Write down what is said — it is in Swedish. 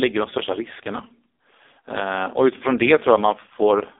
ligger de största riskerna? Eh, och utifrån det tror jag man får